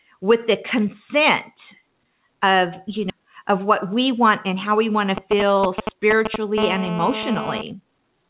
with the consent of, you of what we want and how we want to feel spiritually and emotionally.